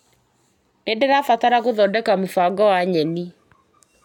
Nĩndĩrabatara gũthodeka mũbango wa nyeni .